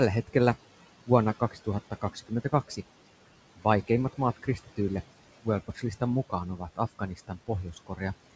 Tällä hetkellä vuonna 2022 Vaikeimmat maat kristityille Worldwatch-listan mukaan ovat Afganistan, Pohjois-Korea